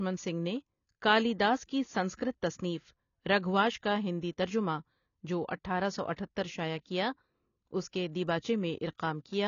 سنگھ نے کالی داس کی سنسکرت تصنیف رگھواش کا ہندی ترجمہ جو اٹھارہ سو اتھتر شائع کیا اس کے دپباچے میں اِرقام کیا ۔